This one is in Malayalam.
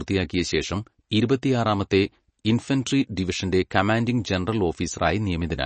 പൂർത്തിയാക്കിയ ശേഷം, ഇരുപത്തിയാറാമത്തെ ഇൻഫൻട്രി ഡിവിഷന്റെ കമാൻഡിംഗ് ജനറൽ ഓഫീസറായി നിയമിതനായി.